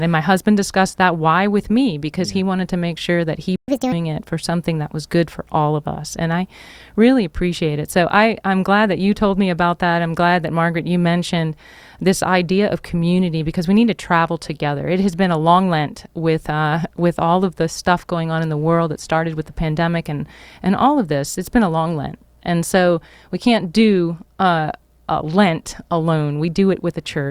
And my husband discussed that why with me because he wanted to make sure that he was doing it for something that was good for all of us. And I really appreciate it. So I, I'm glad that you told me about that. I'm glad that, Margaret, you mentioned this idea of community because we need to travel together. It has been a long Lent with uh, with all of the stuff going on in the world that started with the pandemic and and all of this. It's been a long Lent, and so we can't do uh, uh, Lent alone. We do it with the church,